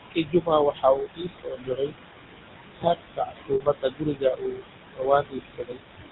juma waxa uu ii soo diray kaadhka casumaadda gurigii uu dhawaan iibsaday